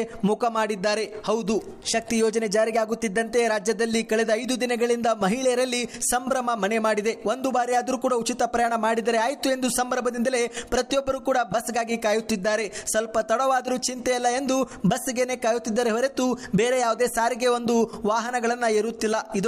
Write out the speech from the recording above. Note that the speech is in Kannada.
ಮುಖ ಮಾಡಿದ್ದಾರೆ ಹೌದು ಶಕ್ತಿ ಯೋಜನೆ ಜಾರಿಗೆ ಆಗುತ್ತಿದ್ದಂತೆ ರಾಜ್ಯದಲ್ಲಿ ಕಳೆದ ಐದು ದಿನಗಳಿಂದ ಮಹಿಳೆಯರಲ್ಲಿ ಸಂಭ್ರಮ ಮನೆ ಮಾಡಿದೆ ಒಂದು ಬಾರಿ ಆದರೂ ಕೂಡ ಉಚಿತ ಪ್ರಯಾಣ ಮಾಡಿದರೆ ಆಯಿತು ಎಂದು ಸಂಭ್ರಮದಿಂದಲೇ ಪ್ರತಿಯೊಬ್ಬರು ಕೂಡ ಬಸ್ಗಾಗಿ ಕಾಯುತ್ತಿದ್ದಾರೆ ಸ್ವಲ್ಪ ತಡವಾದರೂ ಚಿಂತೆ ಇಲ್ಲ ಎಂದು ಬಸ್ಗೆನೆ ಕಾಯುತ್ತಿದ್ದರೆ ಹೊರತು ಬೇರೆ ಯಾವುದೇ ಸಾರಿಗೆ ಒಂದು ವಾಹನಗಳನ್ನು ಏರುತ್ತಿಲ್ಲ